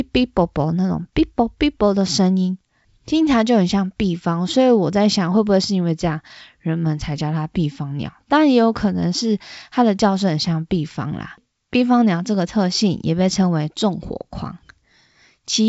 哔啵啵那种哔啵哔啵的声音，听起来就很像 B 方，所以我在想，会不会是因为这样？人们才叫它避方鸟，但也有可能是它的叫声很像避方啦。避方鸟这个特性也被称为“纵火狂”，其